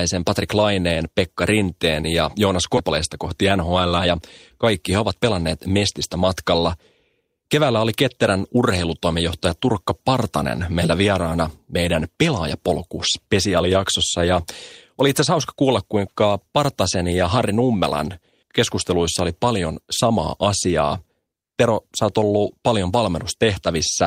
Patrik Laineen, Pekka Rinteen ja Joonas taipaleista kohti NHL ja kaikki he ovat pelanneet mestistä matkalla. Keväällä oli Ketterän urheilutoimenjohtaja Turkka Partanen meillä vieraana meidän pelaajapolku-spesiaalijaksossa ja oli itse asiassa hauska kuulla, kuinka Partasen ja Harri Nummelan keskusteluissa oli paljon samaa asiaa. Tero, sä oot ollut paljon valmennustehtävissä